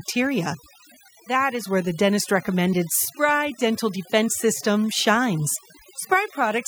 bacteria. That is where the dentist recommended Spry Dental Defense System shines. Spry products